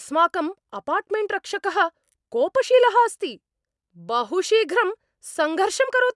अस्माकम् अपार्टमेण्ट्रक्षकः कोपशीलः अस्ति, बहु शीघ्रं सङ्घर्षं करोति